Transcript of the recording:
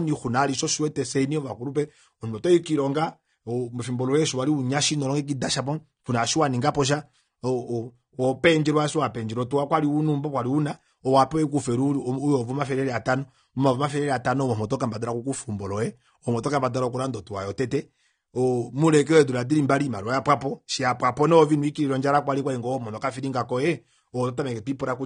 oixuna vali shoo osho uwete fyeni ovakulupe omunhu otoyi koilonga mefimbo loye eshi wali omunyasha ino longekidasha kuna eshi waningaposha o- o- owa pendjelwa eshi wapendjelwa kwali una otuwa embo kwali una ove owapewa ashike ouyovi omafele eli atanho omayovi omafele eli a tanho omo omo tokendabala okukufa eumbo loye omo tokendabala okulanda otuwa yotete oo moule ashike weedula dili mbali oimaliwa oyapwapo eshi yapwapo nee ove ino ikilila ondjala kwali okwali ngoo homono okafilinga koye ove oto tameke twiipula kuty